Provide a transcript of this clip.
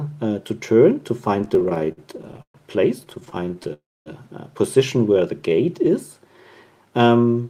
uh, to turn to find the right uh, place, to find the uh, position where the gate is. Um,